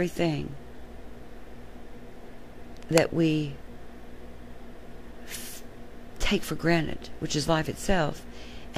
thing that we f- take for granted, which is life itself.